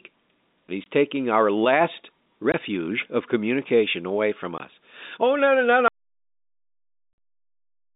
He's taking our last refuge of communication away from us. Oh, no, no, no, not